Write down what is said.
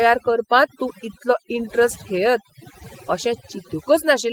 तयार करपांत तूं इतलो इंटरेस्ट घेयत अशें चिंतूकच नाशिल्लें